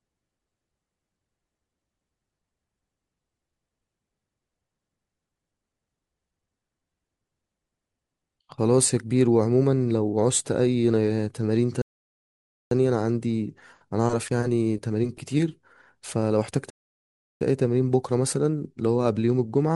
خلاص يا كبير وعموما لو عوزت اي ن- تمارين تانية انا عندي انا اعرف يعني تمارين كتير فلو احتجت اي تمارين بكرة مثلا اللي هو قبل يوم الجمعة